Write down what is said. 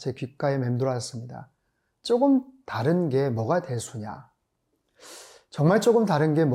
제 귓가에 맴돌았습니다. 조금 다른 게 뭐가 대수냐? 정말 조금 다른 게